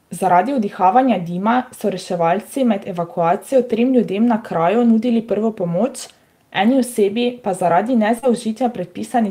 Zaradi vdihavanja dima so reševalci med evakuacijo trem ljudem na kraju nudili prvo pomoč, eni osebi pa zaradi nezaužitja predpisanih